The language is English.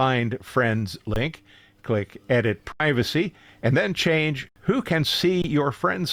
Find Friends link. Click Edit Privacy, and then change Who Can See Your Friends